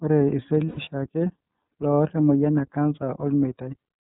Ore iseli oshiake loor emoyian ecanser olmeita.